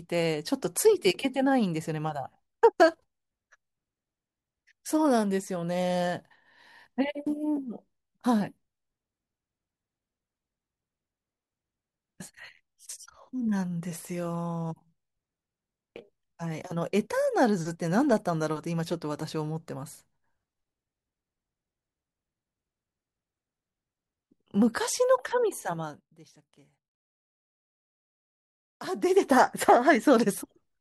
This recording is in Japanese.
てちょっとついていけてないんですよねまだそうなんですよねうんはいそうなんですよはいあのエターナルズって何だったんだろうって今ちょっと私思ってます昔の神様でしたっけあ出てたさはいそうです